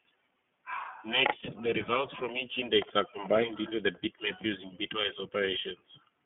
Next, the results from each index are combined into the bitmap using bitwise operations.